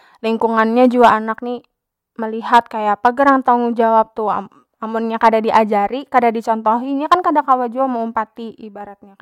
lingkungan nya jua anak ni melihat kaya apa gerang tanggung jawab tu amun nya kada diajari kada dicontohi nya kan kawa jua meumpati ibaratnya